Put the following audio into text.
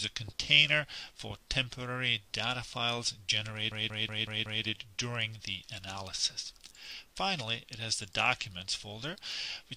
a container for temporary data files generated during the analysis. Finally, it has the documents folder, which